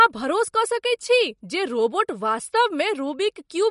भरोस कऽ सकैत छी जे रोबोट वास्तवमे रूबिक